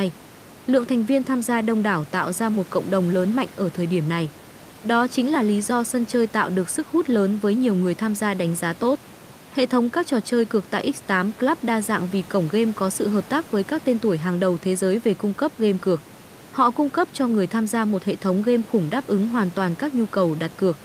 nay. Lượng thành viên tham gia đông đảo tạo ra một cộng đồng lớn mạnh ở thời điểm này. Đó chính là lý do sân chơi tạo được sức hút lớn với nhiều người tham gia đánh giá tốt. Hệ thống các trò chơi cược tại X8 Club đa dạng vì cổng game có sự hợp tác với các tên tuổi hàng đầu thế giới về cung cấp game cược. Họ cung cấp cho người tham gia một hệ thống game khủng đáp ứng hoàn toàn các nhu cầu đặt cược.